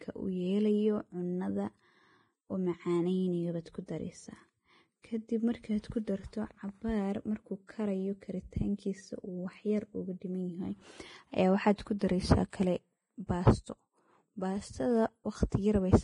uyelayo cunada oo macanenayo bad kudareysa kadib markad kudarto oo cabar uu karayo karitankisa wax yar ogadimanyahay ayad waxa kudareysa oo kale basto, bastada waqti yar ayey